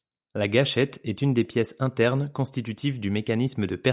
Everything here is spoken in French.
La gâchette est une des pièces internes constitutives du mécanisme de